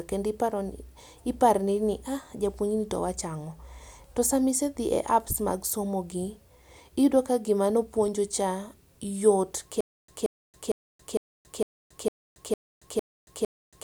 kendo iparoni iparri ni ah! japuonjni towachang'o. To samisedhie apps mag somo gi iyudo ka gima nopuonju cha yot